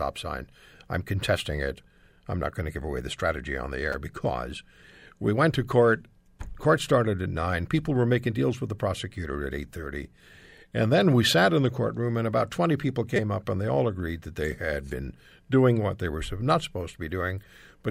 stop sign. I'm contesting it. I'm not going to give away the strategy on the air because we went to court. Court started at nine. People were making deals with the prosecutor at 8:30, and then we sat in the courtroom, and about 20 people came up, and they all agreed that they had been doing what they were not supposed to be doing, but